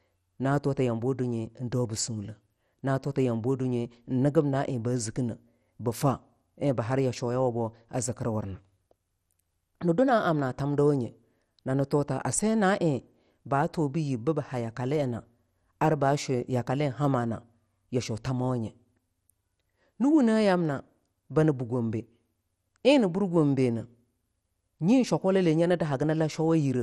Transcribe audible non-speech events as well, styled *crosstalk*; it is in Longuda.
a tuta yambawadunyi ein daubu sunleh na tuta yambodunyi eing igib na eing ba zikkine bii fah eing bii har yashuyawabo zikir a *hesitation* nii du na amna tamdawanye ati thuta a seh na eing bii tubu yibbi baa ha yakalina ar ba shu yakalen hamana, yashu tamawanye. Nii wune amna bani buh gombe eing nii bur gombe ne nyi shwakula lanye nii dahagi i la shwawa yire